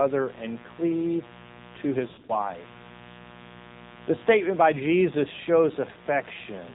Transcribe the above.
mother and cleave to his wife. The statement by Jesus shows affection